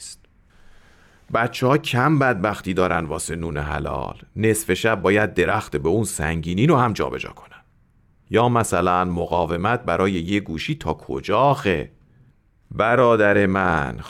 زیست بچه ها کم بدبختی دارن واسه نون حلال نصف شب باید درخت به اون سنگینی رو هم جابجا جا کنن یا مثلا مقاومت برای یه گوشی تا کجا آخه برادر من